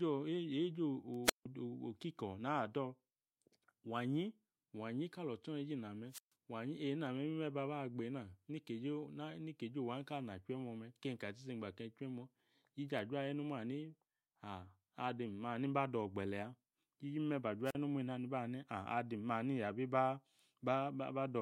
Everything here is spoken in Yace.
o okiko wa anyi wa anyi kalo̱ o̱tso̱neje ina me̱. Eena mime baba agba eena ni keeja owa ni kali eni achu emuo me kenka zi engba keni chu emuo. Ijiji ajuaje nomu aha ni adim mani mba do̱ igbele ya. Jiji me ba juaje nomu ani adim ma ni hin yabi ba do